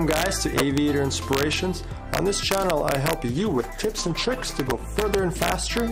guys to Aviator Inspirations. On this channel I help you with tips and tricks to go further and faster